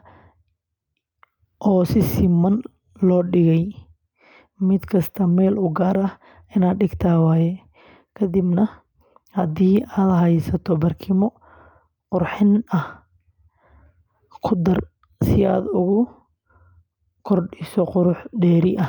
oo si siman loo dhigay, mid kasta meel u gaar ah, kadibna haddii aad haysato barkimo qurxin ah, ku dar si aad ugu darto bilic dheeri ah.